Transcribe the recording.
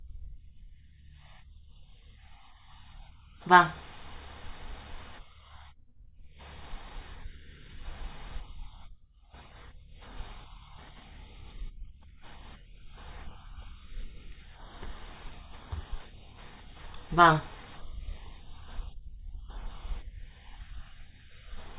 vâng vâng